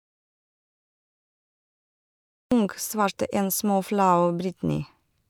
ung, svarte en småflau Britney.